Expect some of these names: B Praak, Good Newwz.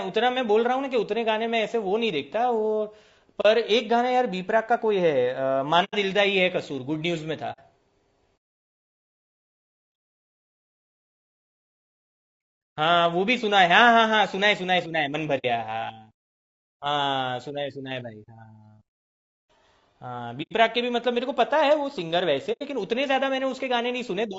उतना मैं बोल रहा हूँ ना कि उतने गाने में ऐसे वो नहीं देखता वो पर एक गाना यार बी प्राक का कोई है अ, माना दिलदा ही है कसूर गुड न्यूज़ में था हाँ वो भी सुना है हाँ हाँ हाँ सुना है सुना है सुना है मन भरिया हाँ हाँ सुना है सुना है भाई हाँ हाँ बी प्राक के भी मतलब मेरे को पता है वो सिंगर वैसे लेकिन उतने ज्यादा मैंने उसके गाने नहीं सुने दो